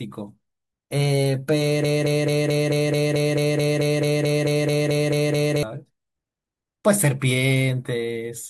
Eh, pero ¿sabes? Pues serpientes,